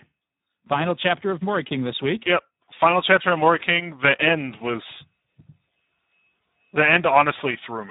Final chapter of Mori King this week. Yep. Final chapter of Mori King. The end was. The end honestly threw